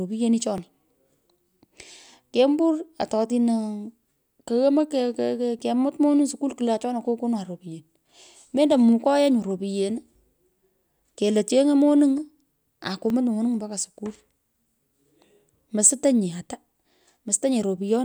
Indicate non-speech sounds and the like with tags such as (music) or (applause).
ropyenichoni kembur, ato otino, koyomoi ke ke (hesitation) l kemut monung school, kulo achona kokonwan ropyen. Mendo moku yee nyu ropyen, kelo cheny’oi monung aku mut moniny mpaka skul. Mosutonye ata, musutonye ropyondo